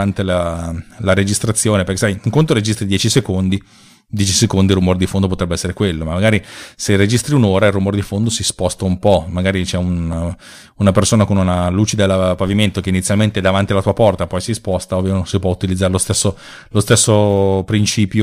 durante la, la registrazione. Perché, sai, un conto registri 10 secondi 10 secondi il rumore di fondo potrebbe essere quello, ma magari se registri un'ora il rumore di fondo si sposta un po', magari c'è un, una persona con una luce del pavimento che inizialmente è davanti alla tua porta, poi si sposta, ovviamente si può utilizzare lo stesso, lo stesso principio